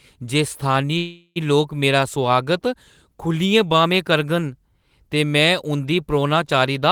जे स्थानी लोक मेरा सुआगत खुʼल्लियें बाह्‌में करङन ते में उंʼदी परौह्‌नचारी